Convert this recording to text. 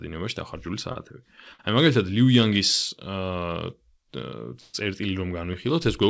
მეცადინეობაში დახარჯული საათები. აი მაგალითად ლიუ იანგის აა წერტილი რომ განვიხილოთ, ეს